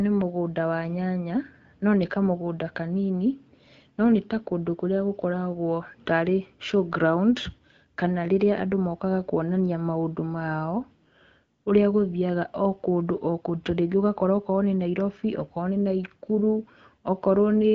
nĩ mũgũnda wa nyanya, no nĩ kamũgũnda kanini, no nĩ kũndũ ta kũrĩa gũkoragwo tarĩ showground, kana rĩrĩa andũ mokaga kuonania maũndũ mao, ũrĩa gũthiaga o kũndũ o kũndũ, ta rĩngĩ ũgakora okorwo nĩ Nairobi, okorwo nĩ Naikuru, okorwo nĩ